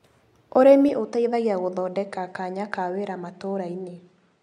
ũrĩmi ũteithagia gũthondeka kanya ka wĩra matũrainĩ.